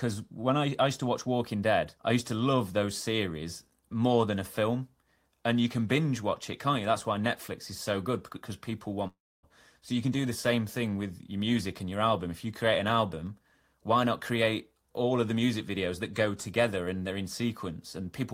because when I, I used to watch Walking Dead, I used to love those series more than a film, and you can binge watch it, can't you? That's why Netflix is so good because people want So you can do the same thing with your music and your album. If you create an album, why not create all of the music videos that go together and they're in sequence, and people